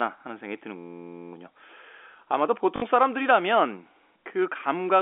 하는 생각이 드는군요. 아마도 보통 사람들이라면 그 감각을